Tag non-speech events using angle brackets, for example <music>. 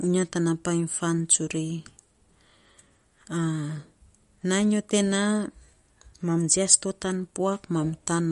uya tana painy tsuri <hesitation> nainy nyo te naa, mam jias to tan puak mam taan